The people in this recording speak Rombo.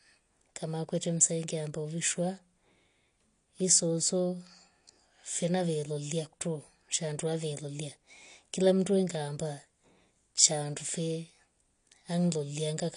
kamwete msangia ambovishwa isoso fenave lolia kuto shandu availolia kila mndwe ngaamba shandu fe angl lolia ngaa